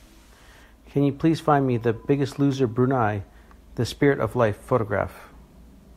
Can you please find me The Biggest Loser Brunei: The Spirit of Life photograph?